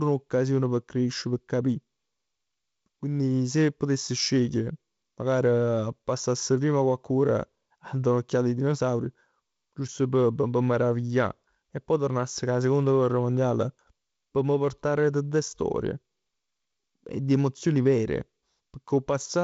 n'occasion p' cresce, p' capì. Quindi se putess scegliere, magari passass primm cocche ora a dà n'occhiata 'e dinosauri giusto p' p' p' m' meraviglià. E poi turnass cu 'a Seconda Guerra Mondiale p' m' purtà aret doje storie. Di emozioni vere. Pecchè 'o passato